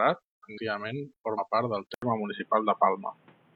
administrativament forma part del terme municipal de Palma.